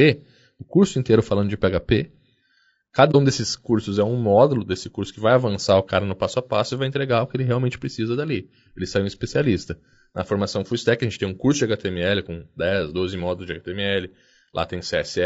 o curso inteiro falando de PHP, cada um desses cursos é um módulo desse curso que vai avançar o cara no passo a passo e vai entregar o que ele realmente precisa dali. Ele sai um especialista. Na formação Full Stack, a gente tem um curso de HTML com 10, 12 módulos de HTML, lá tem CSS